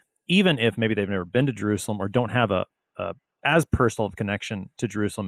even if maybe they've never been to Jerusalem or don't have a, a as personal connection to Jerusalem